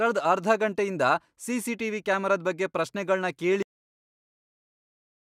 ಕಳ್ದ್ ಅರ್ಧ ಘಂಟೆಯಿಂದ ಸಿ.ಸಿ.ಟಿ.ವಿ. ಕ್ಯಾಮೆರಾದ್ ಬಗ್ಗೆ ಪ್ರಶ್ನೆಗಳ್ನ ಕೇಳಿ ಚಿತ್ರಹಿಂಸೆ